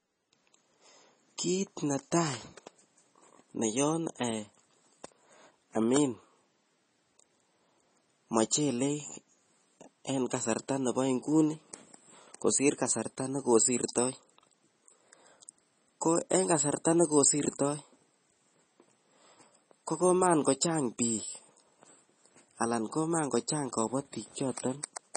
kiit netai neyoin omeib mochile en kasarta nebo nguni kosiir kasarta negosirto, en kasarta negosirto kogomagochang bik anan komagochang kobotik choton